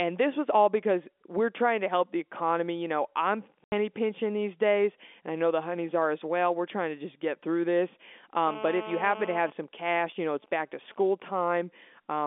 And this was all because we're trying to help the economy. You know, I'm penny pinching these days, and I know the honeys are as well. We're trying to just get through this. Um, but if you happen to have some cash, you know, it's back to school time, um,